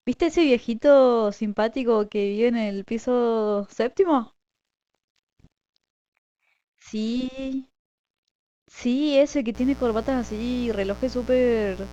¿Viste ese viejito simpático que vive en el piso séptimo? Sí, sí, ese que tiene corbatas así, relojes súper,